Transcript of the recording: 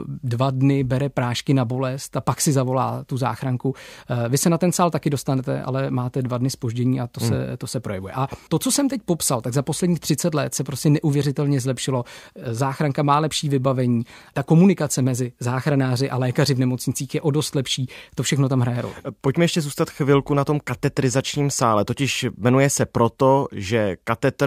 dva dny bere prášky na bolest a pak si zavolá tu záchranku. Eh, vy se na ten sál taky dostanete, ale máte dva dny spoždění a to, hmm. se, to se projevuje. A to, co jsem teď popsal, tak za posledních 30 let se prostě neuvěřitelně zlepšilo. Eh, záchranka má lepší vybavení, ta komunikace mezi záchranáři a lékaři v nemocnicích je o dost lepší, to všechno tam hraje roli. Pojďme ještě zůstat chvilku na tom katetrizačním sále. To totiž jmenuje se proto, že katetr,